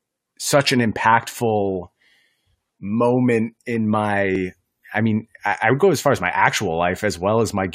such an impactful moment in my i mean I, I would go as far as my actual life as well as my